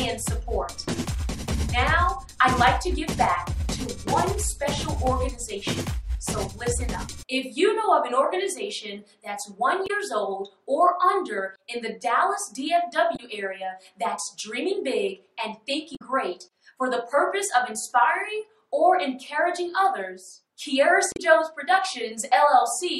I'd like to give back to one special organization. So listen up. If you know of an organization that's one years old or under in the Dallas DFW area that's dreaming big and thinking great for the purpose of inspiring or encouraging others, Kierra C. Jones Productions, LLC,